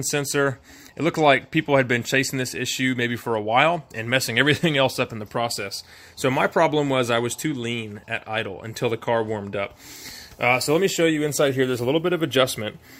sensor. It looked like people had been chasing this issue maybe for a while and messing everything else up in the process. So my problem was I was too lean at idle until the car warmed up. Uh, so let me show you inside here. There's a little bit of adjustment.